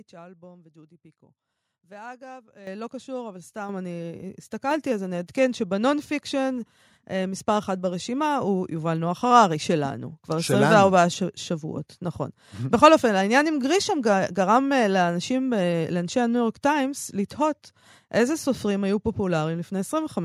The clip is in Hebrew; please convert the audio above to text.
מיץ' אלבום וג'ודי פיקו. ואגב, אה, לא קשור, אבל סתם אני הסתכלתי, אז אני אעדכן שבנון פיקשן, אה, מספר אחת ברשימה הוא יובל נוח הררי שלנו. כבר שלנו. כבר 24 ש- שבועות, נכון. בכל אופן, העניין עם גרישם גרם אה, לאנשים, לאנשי הניו יורק טיימס, לתהות איזה סופרים היו פופולריים לפני 25